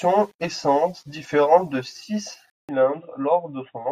essence différentes de six cylindres lors de son